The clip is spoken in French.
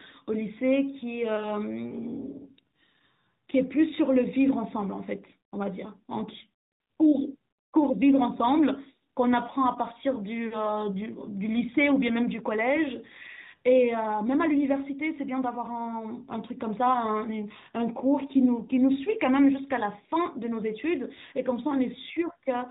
au lycée qui, euh, qui est plus sur le vivre ensemble, en fait, on va dire. Donc, cours, cours vivre ensemble, qu'on apprend à partir du, euh, du, du lycée ou bien même du collège. Et euh, même à l'université, c'est bien d'avoir un, un truc comme ça, un, une- un cours qui nous, qui nous suit quand même jusqu'à la fin de nos études. Et comme ça, on est sûr que